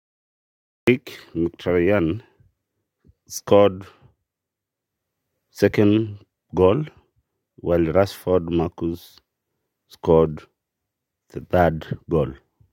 Henrikh Mkhitaryan etangoro obao liare ore Marcus Rashford etangoro obao lekuni.